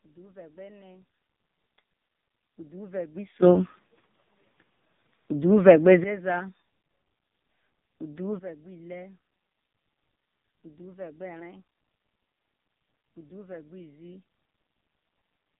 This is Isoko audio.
udhuregbe ene udhuregbe ile udhuregbe udhuregbe izi